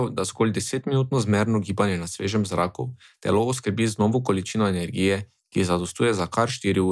da zgolj desetminutno zmerno gibanje na svežem zraku telo oskrbi z novo količino energije, ki zadostuje za kar štiri